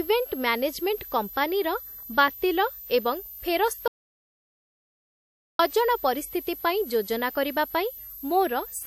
event management କମ୍ପାନୀର ବାତିଲ ଏବଂ ଫେରସ୍ତ ଅଜଣା ପରିସ୍ଥିତି ପାଇଁ ଯୋଜନା କରିବା ପାଇଁ ମୋର